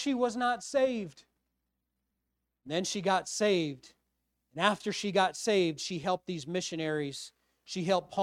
she was not saved. And then she got saved. And after she got saved, she helped these missionaries. She helped